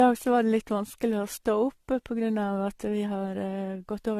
dag så var det litt vanskelig å stå opp, på grunn av at vi har gått over